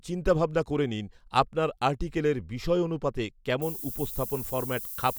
চিন্তাভাবনা করে নিন, আপনার আর্টিকেলের বিষয়অনুপাতে কেমন উপস্থাপন ফরম্যাট খাপ